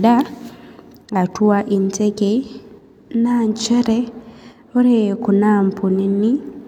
endaa atua intekei na nchere ore kuna ampunini